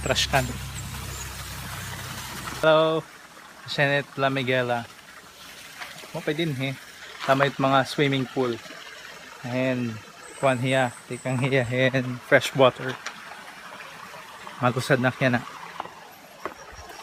trash can. Hello, Senate Miguela Mo oh, din eh. Tama yung mga swimming pool. And kuan hiya, tikang hiya, and fresh water. Magusad na kya na.